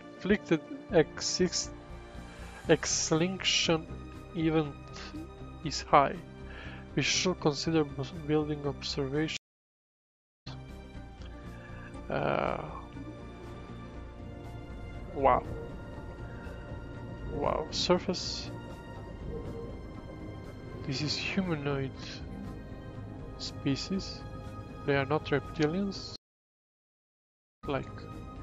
inflicted extinction event is high. We should consider building observation Uh, wow. Wow, surface. This is humanoid species. They are not reptilians like